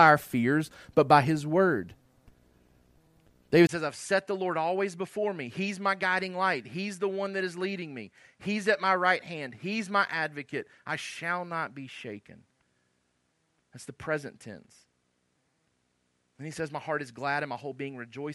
our fears, but by His Word. David says, I've set the Lord always before me. He's my guiding light. He's the one that is leading me. He's at my right hand. He's my advocate. I shall not be shaken. That's the present tense. And he says, My heart is glad and my whole being rejoices.